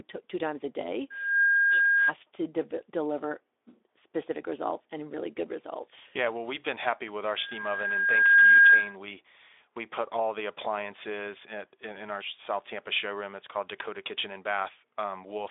two times a day, it has to de- deliver specific results and really good results. Yeah, well, we've been happy with our steam oven, and thanks to you, Tane, we we put all the appliances at, in, in, our South Tampa showroom. It's called Dakota Kitchen and Bath, um, Wolf